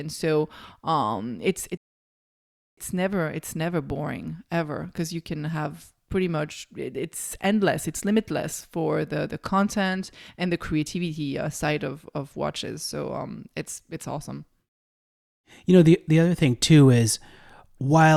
and so um it's it's never it's never boring ever because you can have pretty much it's endless it's limitless for the the content and the creativity uh, side of of watches so um it's it's awesome you know the the other thing too is while